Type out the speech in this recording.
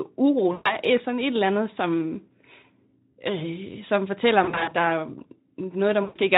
uro. er sådan et eller andet, som, øh, som fortæller mig, at der er noget, der måske ikke